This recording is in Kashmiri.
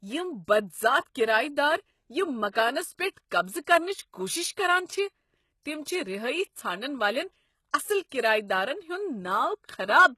یِم بدذات کرایہ دار یم مکانس پیٹھ قبضہٕ کرنٕچ کوشش کران چھ تم چھ رِہٲیش ژھانڈن والین اصٕل کرایہ دارن ہُنٛد ناو خراب